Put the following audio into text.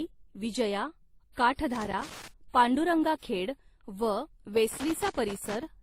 विजया काठधारा पांडुरंगा खेड व वेसलीचा परिसर